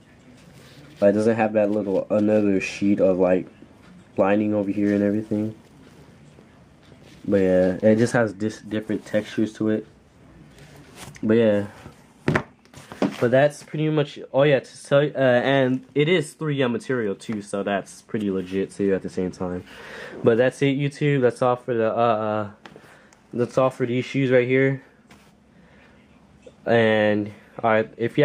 Like, doesn't have that little another sheet of like lining over here and everything. But yeah, it just has this different textures to it. But yeah. But that's pretty much all oh yeah, to tell. Uh, and it is 3M material too, so that's pretty legit too at the same time. But that's it, YouTube. That's all for the uh, uh, that's all for these shoes right here. And alright, if you